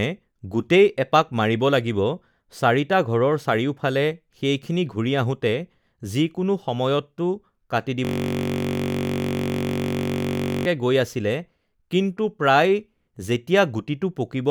গোটেই এপাক মাৰিব লাগিব চাৰিটা ঘৰৰ চাৰিওফালে সেইখিনি ঘূৰি আহোতে যিকোনো সময়ততো কাটি দিব গৈ আছিলে কিন্তু প্ৰায় যেতিয়া গুটিটো পকিবৰ